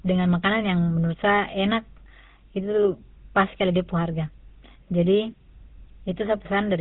dengan makanan yang menurut sa enak, itu tu pas skali da pu harga. Jadi, itu sa pesan dari